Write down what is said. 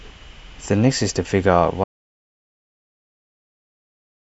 the next is to figure out what